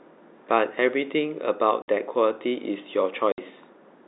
but everything about that quality is your choice